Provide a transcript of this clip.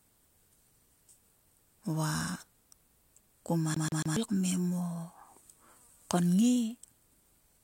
Va kuma o kange